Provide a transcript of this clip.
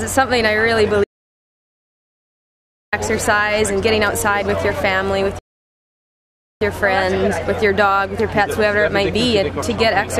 it's something I really believe exercise and getting outside with your family, with your friends, with your dog, with your pets, whoever it might be, to get